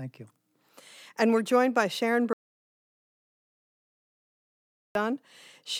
Thank you. And we're joined by Sharon Done,